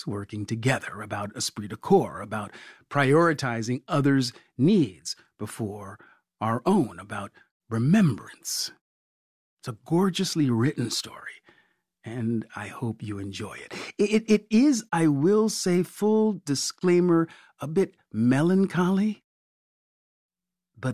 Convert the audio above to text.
working together, about esprit de corps, about prioritizing others' needs before our own, about remembrance. It's a gorgeously written story, and I hope you enjoy it. It, it is, I will say, full disclaimer, a bit melancholy, but